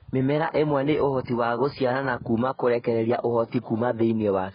Mĩmera ĩmwe nĩ ũhoti wa gũciarana Kuma kũrekereria ũhoti Kuma thĩinĩ wacio